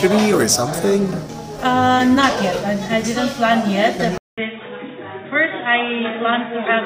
bakery or something? Uh, not yet. I, I didn't plan yet, but it's first I plan to have